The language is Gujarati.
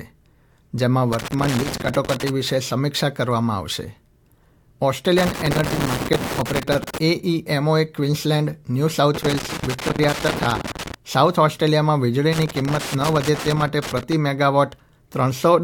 જેમાં વર્તમાન વીજ કટોકટી વિશે સમીક્ષા કરવામાં આવશે ઓસ્ટ્રેલિયન એનર્જી માર્કેટ ઓપરેટર એઈએમઓએ e Queensland New South Wales Victoria તથા સાઉથ ઓસ્ટ્રેલિયામાં વીજળીની કિંમત ન વધે તે માટે પ્રતિ મેગાવોટ ત્રણસો